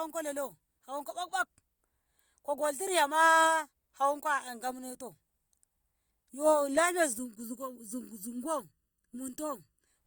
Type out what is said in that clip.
hawonko lolo, hawonko bakbak ko gultu riyama hawonko a gamneto yo lafiya zu- zungon munto